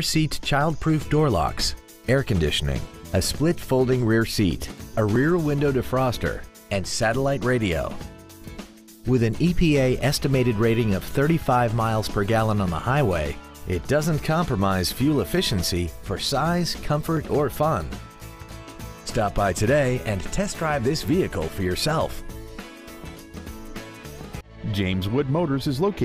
seat child-proof door locks, air conditioning, a split folding rear seat, a rear window defroster, and satellite radio. With an EPA estimated rating of 35 miles per gallon on the highway, it doesn't compromise fuel efficiency for size, comfort, or fun. Stop by today and test drive this vehicle for yourself. James Wood Motors is located